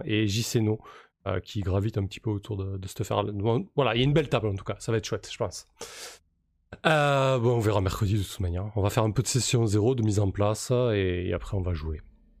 et Jiceno, qui gravite un petit peu autour de, de faire voilà, il y a une belle table en tout cas, ça va être chouette, je pense. bon, on verra mercredi de toute manière. On va faire un peu de session zéro, de mise en place, et après on va jouer.